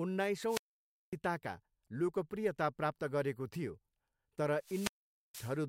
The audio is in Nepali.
उन्नाइसौँ शताब्दीताका लोकप्रियता प्राप्त गरेको थियो तर इन्डोलोजिस्टहरूद्वारा